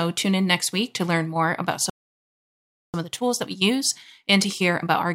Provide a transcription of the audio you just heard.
tune in next week to learn more about some of the tools that we use and to hear about our